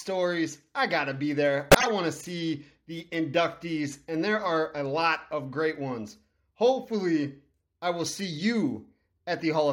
stories. I got to be there. I want to see the inductees, and there are a lot of great ones. Hopefully, I will see you at the Hall